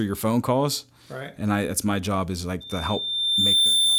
your phone calls. Right. And I that's my job is like to help make their job